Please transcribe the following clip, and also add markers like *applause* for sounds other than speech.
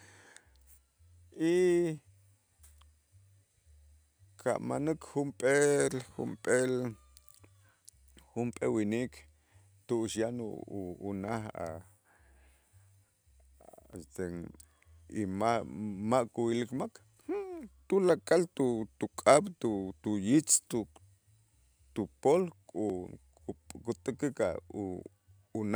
y ka' manäk junp'eel junp'eel junp'ee winik tu'ux yan u- u- unaj a- a *hesitation* este y ma' ma' kuyilik mak tulakal tu- tuk'ab' tu- tuyitz tu- tupol *unintelligible*